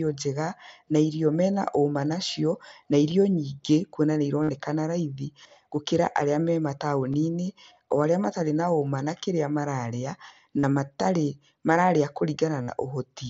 njega, na irio mena ũma nacio, na irio nyingĩ, kuona nĩ ironekana raithi, gũkĩra arĩa me mataũni-inĩ, o arĩa matarĩ na ũma na kĩrĩa mararĩa, na matarĩ mararĩa kũringana na ũhoti